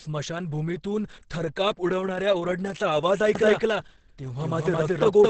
स्मशानभूमीतून थरकाप उडवणाऱ्या ओरडण्याचा आवाज ऐकला तेव्हा माझे रक्त